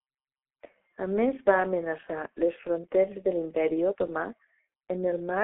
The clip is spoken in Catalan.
A més va amenaçar les fronteres de l'Imperi Otomà en el mar